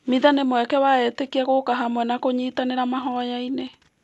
Mĩtha nĩ mweke wa etĩkia gũka hamwe na kũnyitanĩra mahoya-inĩ.